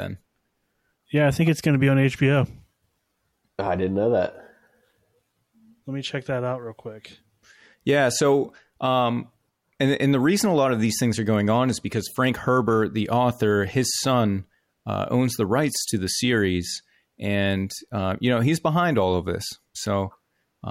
then. Yeah, I think it's going to be on HBO. I didn't know that. Let me check that out real quick. Yeah. So, um, and and the reason a lot of these things are going on is because Frank Herbert, the author, his son uh, owns the rights to the series, and uh, you know he's behind all of this. So,